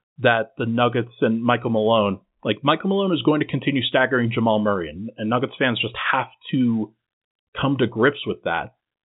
that the Nuggets and Michael Malone, like Michael Malone is going to continue staggering Jamal Murray, and, and Nuggets fans just have to come to grips with that